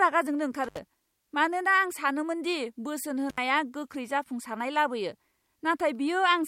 रागा जोंनो ओंखारो, मानोना आं सानोमोन दि बोसोन होनाया गोख्रै जाफुंसारनाय लाबोयो, नाथाय बेयो आं